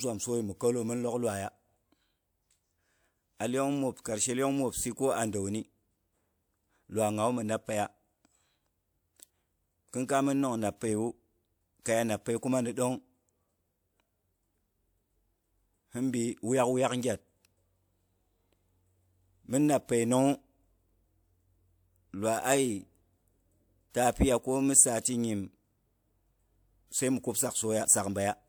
zwan soi yi mi k1la min log lwaiya. Along mwop, kashe lyong mwopsi ko a lyong dauni, lwa nghawa mi nap peiya. Khinkai min nong nampeiyu kaya napei kuma ni ɗong, hinbi wuyak wuyak nayat. Min napei nongwu, lwa ayi tapi ko misati nyim, sai mi kup sak soya sak beiya.